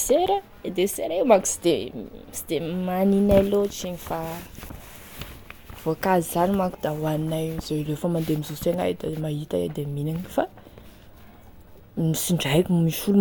desera e desera igny manko sy de sy de ma- aninay loatra igny fa voankazo zany manko hoaninay lefa mandeha mizoso egny iay da mahita iay da minagny fa misy indraiky misy olo